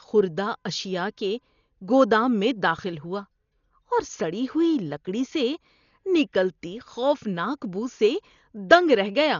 خوردہ اشیاء کے گودام میں داخل ہوا اور سڑی ہوئی لکڑی سے نکلتی خوفناک بو سے دنگ رہ گیا۔